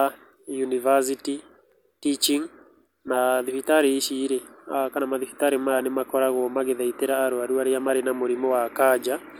University Teaching, na thibitarĩ ici rĩ kana mathibitarĩ maya ni makoragũo magĩthaitĩra arũaru arĩa marĩ na mũrimũ wa kanja